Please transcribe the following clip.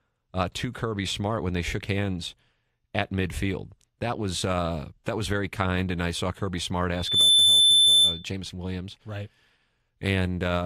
uh, to Kirby Smart when they shook hands at midfield. That was uh, that was very kind, and I saw Kirby Smart ask about the health of uh, Jameson Williams. Right. And